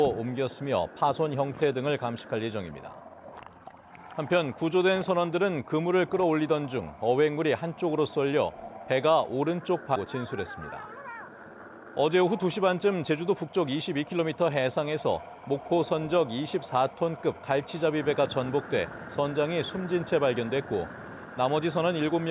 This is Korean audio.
옮겼으며 파손 형태 등을 감식할 예정입니다. 한편 구조된 선원들은 그물을 끌어올리던 중 어획물이 한쪽으로 쏠려 배가 오른쪽 진술했습니다. 어제 오후 2시 반쯤 제주도 북쪽 22km 해상에서 목포 선적 24톤급 갈치잡이 배가 전복돼 선장이 숨진 채 발견됐고 나머지 선원 7명은